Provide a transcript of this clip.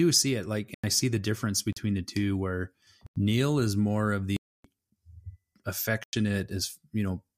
do see it like, I see the difference between the two where Neil is more of the affectionate as you know